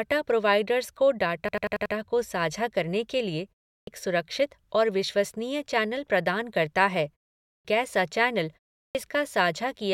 data providers को data को साझा करने के लिए एक सुरक्षित और विश्वसनीय चैनल प्रदान करता है, एक ऐसा चैनल जिसका साझा किया